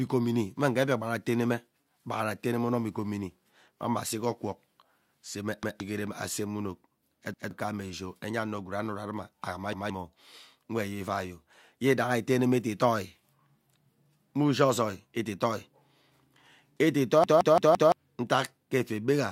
ighonimi mme nghe Biakpan ateneme ugbaghara ateneme unom ighomini amangme asee ke okwuk aseme ashigereme asee mme unok edok nkaha eshio enya ano gwood anurama ruma mme ye ivai ye daihi itememe ididoi mme ushi ozoi ididoi ididoinwe utak kefiagha